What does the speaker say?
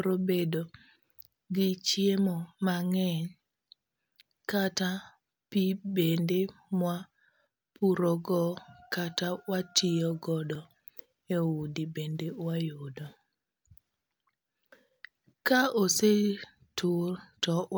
bedo gi chiemo mang'eny kata pi bende mwa puro go kata watiyo godo e udi bende wayudo. Ka osetur to